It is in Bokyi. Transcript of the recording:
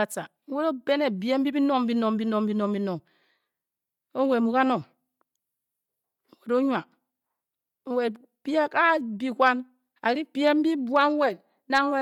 ba-tca nwed o-bé nè biem binong-bining binong-binong, nwed muu ga nong, nwed o-nwa nwed ge abii kwan a-ri biem mbi buan nwed-Nang